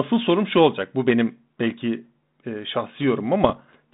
asıl sorum şu olacak. Bu benim belki e, şahsi yorumum ama